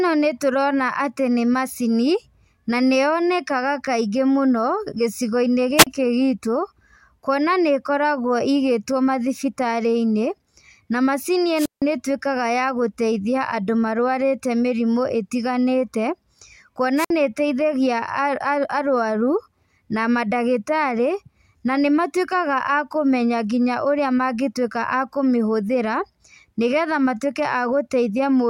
nĩ tũrona atĩ nĩ macini, na nĩ yonekaga kaingĩ mũno, gĩcigo-inĩ gĩkĩ gitũ, kuona nĩ ĩkoragwo ĩigĩtwo mathibitarĩ-inĩ, na macini nĩ ĩtuĩkaga ya gũteithia andũ marũarĩte mĩrĩmũ ĩtiganĩte, kuona nĩ ĩteithagia arũaru, na mandagĩtarĩ, na nĩ matuĩkaga a kũmenya nginya ũrĩa mangĩtuĩka a kũmĩhũthĩra, nĩgetha matuĩke a gũteithia